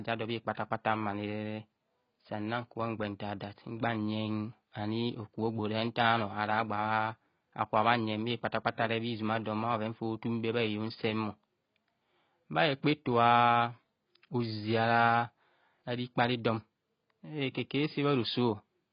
do bha ikpata kpata m rehe sana nkubho ngba nthar thot mada nyen ani hokobo ara nthar anoo agbara bhanyeng bha ikpata kpata bha izuma don bha bheven ba bhethum be bha heyon seem ọ mma hekpa eto ozizia a aa rekpe arido, m se ekakubho ese bharosọ